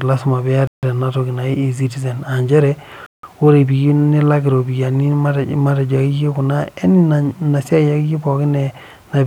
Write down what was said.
naa lasima piata enatoki ecitizen ore pee eyieu nilak eropiani enasiai pookin